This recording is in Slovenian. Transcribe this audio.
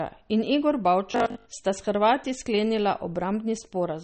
in Igor Bavčar sta s Hrvati sklenila obrambni sporazum.